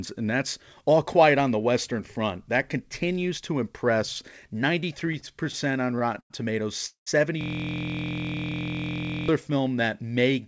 and that's All Quiet on the Western Front. That continues to impress 93% on Rotten Tomatoes, 74 film that may